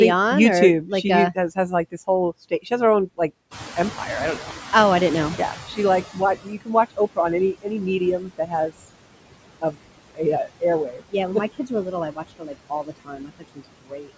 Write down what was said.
I she on? YouTube. Like she a... has, has like this whole state. She has her own like empire. I don't know. Oh, I didn't know. Yeah, she like what you can watch Oprah on any any medium that has a, a, uh, airwave. Yeah, when my kids were little, I watched her like all the time. I thought she was great.